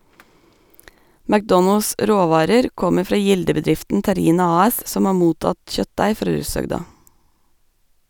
McDonalds råvarer kommer fra Gilde-bedriften Terina AS som har mottatt kjøttdeig fra Rudshøgda.